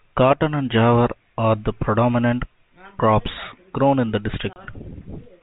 Cotton and Jawar are the predominant crops grown in the district.